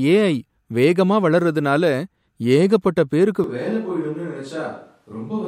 AI வேகமா வளர்றதுனால ஏகப்பட்ட பேருக்கு வேல போயிடும்னு நினைச்சா ரொம்ப